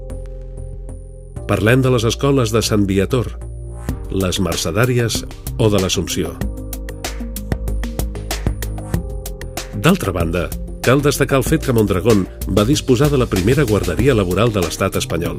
Parlem de les escoles de Sant Viator, les Mercedàries o de l'Assumpció. D'altra banda, cal destacar el fet que Mondragón va disposar de la primera guarderia laboral de l'estat espanyol.